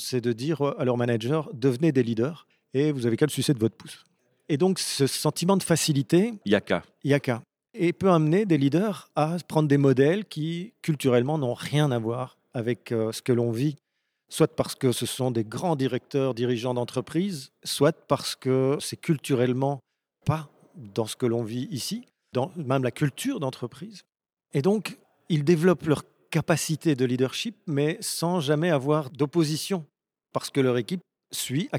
c'est de dire à leurs managers devenez des leaders, et vous avez qu'à le sucer de votre pouce. Et donc ce sentiment de facilité, Yaka. Yaka, et peut amener des leaders à prendre des modèles qui culturellement n'ont rien à voir avec euh, ce que l'on vit, soit parce que ce sont des grands directeurs, dirigeants d'entreprise, soit parce que c'est culturellement pas dans ce que l'on vit ici, dans même la culture d'entreprise. Et donc, ils développent leur capacité de leadership, mais sans jamais avoir d'opposition, parce que leur équipe suit,